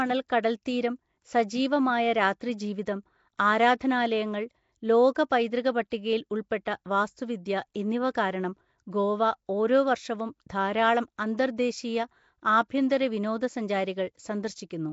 മണൽ കടൽതീരം, സജീവമായ രാത്രി ജീവിതം, ആരാധനാലയങ്ങൾ, ലോക പൈതൃക പട്ടികയിൽ ഉൾപ്പെട്ട വാസ്തുവിദ്യ എന്നിവ കാരണം ഗോവ ഓരോ വർഷവും ധാരാളം അന്തർദ്ദേശീയ, ആഭ്യന്തര വിനോദ സഞ്ചാരികൾ സന്ദർശിക്കുന്നു.